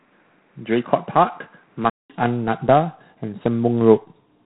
Draycott Park Masjid An Nahdhah and Sembong Road